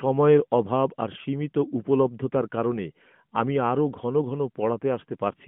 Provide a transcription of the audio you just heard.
সময়ের অভাব আর সীমিত উপলব্ধতার কারণে আমি আরও ঘন ঘন পড়াতে আসতে পারছি